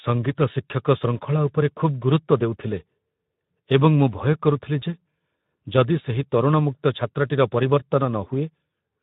ସଙ୍ଗୀତ ଶିକ୍ଷକ ଶୃଙ୍ଖଳା ଉପରେ ଖୁବ୍ ଗୁରୁତ୍ୱ ଦେଉଥିଲେ, ଏବଂ ମୁଁ ଭୟ କରୁଥିଲି ଯେ ଯଦି ସେହି ତରୁଣ ମୁକ୍ତ ଛାତ୍ରଟିର ପରିବର୍ତ୍ତନ ନହୁଏ,